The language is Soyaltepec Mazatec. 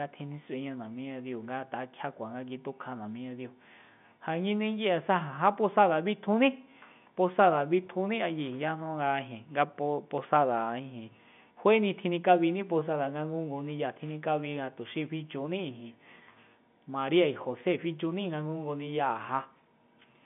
tjinis'uiña namiña diu ngat'a kjiakua nga kitukja namiñadiu ja nguindengui'esa ja japosada bitjuní posada bitjuni ayi yajnu nga ijin nga po- posada ijin faeni tjinikabini posada nga ngungu ni'ya tjinikabi tuxi fichuní ijin mariya y jose fichuni nga ngungu ni'ya'eja